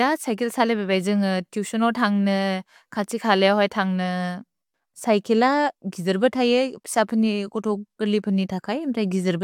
Cycle सले बेबै जुन्ग् तुइतिओनो थन्ग्न, कछि खलिअ हुअ थन्ग्न। सैकेल गिजिर्ब थैय, सप्नि कुतुकर्लि पनि थकै, म्प्रए गिजिर्ब